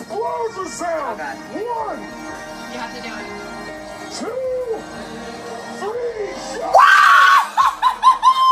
Explode the sound! Oh One! You have to do it. Two! Three! Go.